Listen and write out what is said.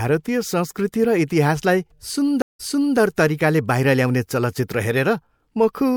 भारतीय संस्कृति र इतिहासलाई सुन्दर तरिकाले बाहिर ल्याउने चलचित्र हेरेर म